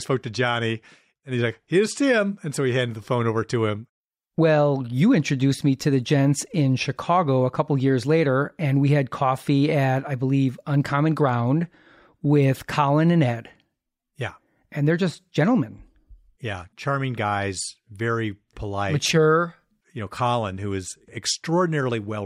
spoke to Johnny, and he's like, "Here's Tim," and so he handed the phone over to him, well, you introduced me to the gents in Chicago a couple years later, and we had coffee at, I believe, Uncommon Ground with Colin and Ed. Yeah. And they're just gentlemen. Yeah. Charming guys, very polite, mature. You know, Colin, who is extraordinarily well